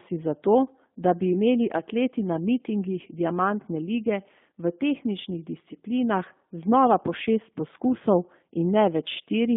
si za to, da bi imeli atleti na mitingih diamantne lige v tehničnih disciplinah znova po šest poskusov in ne več štirih,